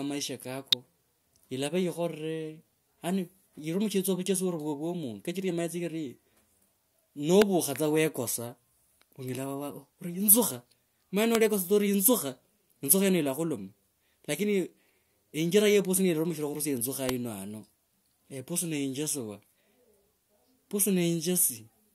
maisha kako, llva ikhorre, yaani yirumushiree tsa vuchesi oro vwo omundu. Kachira yimanyree tsa yiri novukha tsa wekosa onyela wa, inzukha omanye mwo olekosa ori inzukha. Inzukha yino ilakhuluma. Lakini injira ye pussy ilarumishra khurusia inzukha yino ano, e pussy ne injesi waa pussy ne injesi.